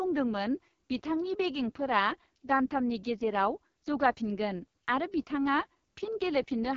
बुंदोंमोन, बिथांनि बेगेंफोरा दानथामनि गेजेराव जौगाफिनगोन आरो बिथांआ फिन गेलेफिन्नो